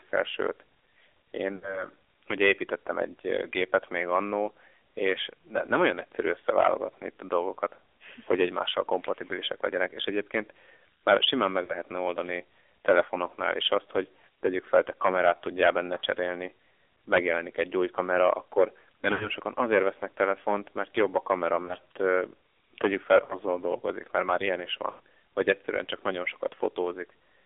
sőt. Én ugye építettem egy gépet még annó, és ne, nem olyan egyszerű összeválogatni itt a dolgokat, hogy egymással kompatibilisek legyenek, és egyébként már simán meg lehetne oldani telefonoknál is azt, hogy tegyük fel, te kamerát tudjál benne cserélni, megjelenik egy új kamera, akkor de nagyon sokan azért vesznek telefont, mert jobb a kamera, mert tegyük fel, azzal dolgozik, mert már ilyen is van, vagy egyszerűen csak nagyon sokat fotózik.